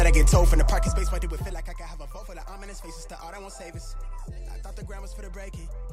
I get told from the parking space, why do it feel like I can have a vote for the ominous faces? The art I won't save us. I thought the ground was for the breaking.